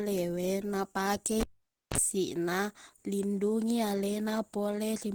balewe napakei sissiqna lindungi alena pole ri